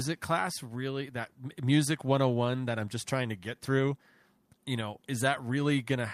class really that music 101 that I'm just trying to get through? You know, is that really going to